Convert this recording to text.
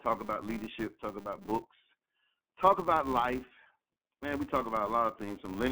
talk about leadership, talk about books, talk about life. Man, we talk about a lot of things from